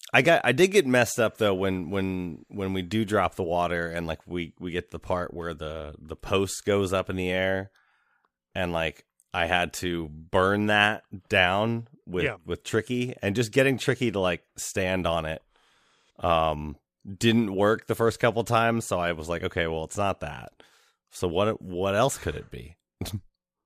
I got I did get messed up though when when when we do drop the water and like we we get the part where the the post goes up in the air and like I had to burn that down with yeah. with Tricky and just getting Tricky to like stand on it um didn't work the first couple times, so I was like, okay, well, it's not that. So what what else could it be?